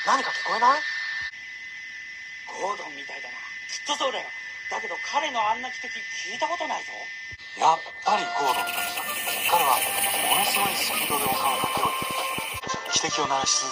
何か聞こえないゴードンみたいだなきっとそうだよだけど彼のあんな汽笛聞いたことないぞやっぱりゴードンだった彼はものすごいスピードでおを駆け下りて汽笛を鳴らし